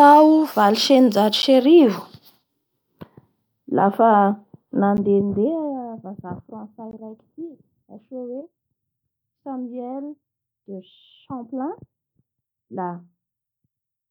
miay a canada satria firenena farany izay madio manerantany da i koa zany tena manome fomba fampianara soa indrindra